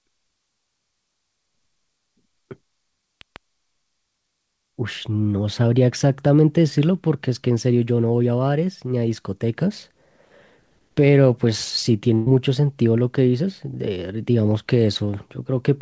Ush, no sabría exactamente decirlo porque es que en serio yo no voy a bares ni a discotecas, pero pues sí tiene mucho sentido lo que dices, de- digamos que eso yo creo que